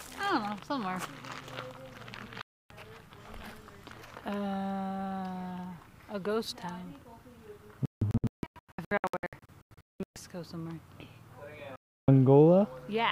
I don't know, somewhere. Uh, a ghost town. Mm-hmm. I forgot where. In New Mexico somewhere. Mongola? Yeah